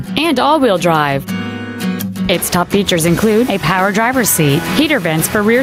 and all-wheel drive. Its top features include a power driver's seat, heater vents for